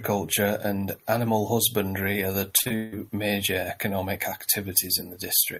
agriculture and animal husbandry are the two major economic activities in the district.